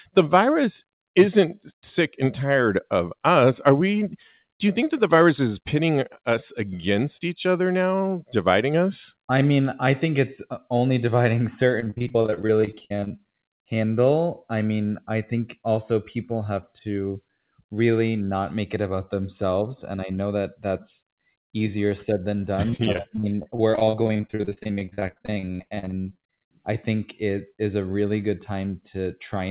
The virus isn't sick and tired of us. Are we? Do you think that the virus is pitting us against each other now, dividing us? I mean, I think it's uh, only dividing certain people that really can not handle. I mean, I think also people have to really not make it about themselves. And I know that that's easier said than done. yeah. I mean, we're all going through the same exact thing. And I think it is a really good time to try